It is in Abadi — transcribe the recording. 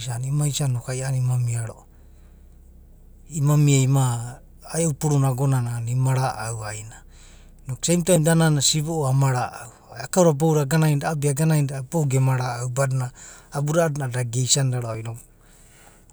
isaniannoku ai a’anana imma mia roa. ima mia. a’a e’u puru na agonana a’anana ima ra’au ai mia noku same time da nana sibou ama ra’au, a’a kauda boudada aganainidia. abia agana ai nida a’adada boudadi gema ra’au badina abuda a’adina a’a dada da geisanida roa’va noku